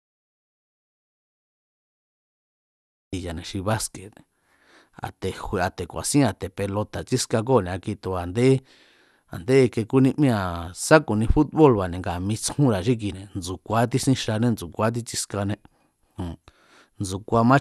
kástiya̱ne̱ xi báske̱ne̱ a̱ te̱ jo a̱te̱ ku̱a̱sín a̱ te̱ pelote̱ tsíska kóo̱ ni̱a̱ kine̱ tu̱a a̱ndé a̱nde ike kúnímíra̱ sá ku̱ni fút bóo̱lba̱ne̱ nga mitsjúnra̱a xí kuine̱ ndsu̱kuaá tísín xane ndsu̱kuaá títsískané joo̱n ntsúkua